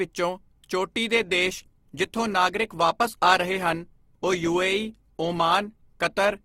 ਵਿੱਚੋਂ, ਚੋਟੀ ਦੇ ਦੇਸ਼ ਜਿੱਥੋਂ ਨਾਗਰਿਕ ਵਾਪਸ ਆ ਰਹੇ ਹਨ ਉਹ ਯੂਏਈ, ਓਮਾਨ, ਕਤਰ,